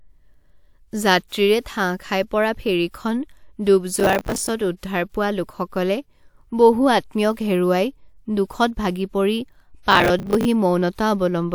যাত্ৰীৰে ঠাহ খাই পৰা ফেৰীখন ডুব যোৱাৰ পাছত উদ্ধাৰ পোৱা লোকসকলে বহু আত্মীয়ক হেৰুৱাই দুখত ভাগি পৰি পাৰত বহি মৌনতা অৱলম্বন